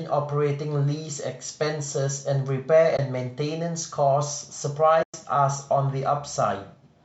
operating lease expenses and repair and maintenance costs surprised us on the upside